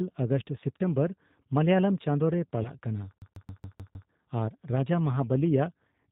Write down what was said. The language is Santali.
ᱪᱤᱸᱜᱚᱞ(ᱟᱜᱚᱥᱴᱼᱥᱤᱛᱚᱢᱵᱚᱨ) ᱢᱟᱞᱭᱟᱞᱚᱢ ᱪᱟᱸᱫᱚ ᱨᱮ ᱯᱟᱲᱟᱜ ᱠᱟᱱᱟ ᱟᱨ ᱨᱟᱡᱟ ᱢᱚᱦᱟᱵᱚᱞᱤ ᱭᱟᱜ